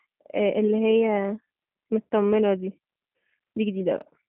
أه اللي هي مطمنة دي دي جديدة بقى